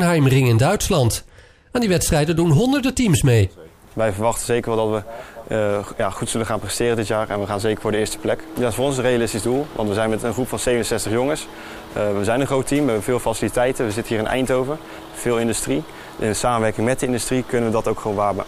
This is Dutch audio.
Hockenheimring in Duitsland. Aan die wedstrijden doen honderden teams mee. Wij verwachten zeker wel dat we eh, ja, goed zullen gaan presteren dit jaar en we gaan zeker voor de eerste plek. Dat is voor ons een realistisch doel, want we zijn met een groep van 67 jongens. Eh, we zijn een groot team, we hebben veel faciliteiten, we zitten hier in Eindhoven, veel industrie. In samenwerking met de industrie kunnen we dat ook gewoon